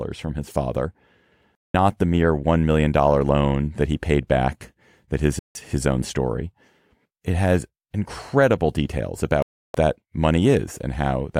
from his father, not the mere $1 million loan that he paid back that his his own story. It has incredible details about that money is and how that